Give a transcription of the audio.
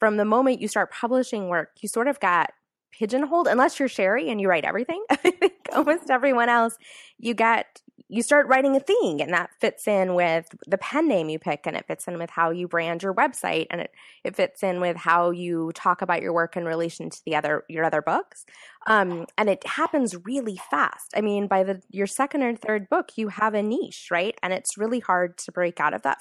from the moment you start publishing work, you sort of get pigeonholed unless you're Sherry and you write everything. I think almost everyone else, you get you start writing a thing and that fits in with the pen name you pick and it fits in with how you brand your website and it, it fits in with how you talk about your work in relation to the other your other books um, and it happens really fast. I mean, by the your second or third book, you have a niche, right? And it's really hard to break out of that